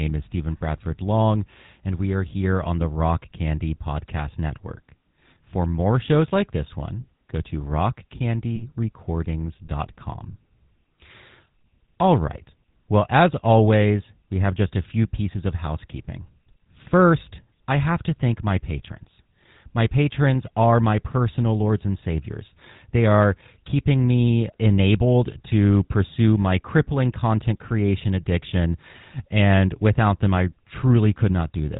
name is Stephen Bradford Long, and we are here on the Rock Candy Podcast Network. For more shows like this one, go to rockcandyrecordings.com. All right. Well, as always, we have just a few pieces of housekeeping. First, I have to thank my patrons. My patrons are my personal lords and saviors. They are keeping me enabled to pursue my crippling content creation addiction, and without them, I truly could not do